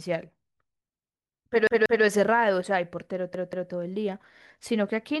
pero es cerrado, o sea, hay portero todo el día, sino que aquí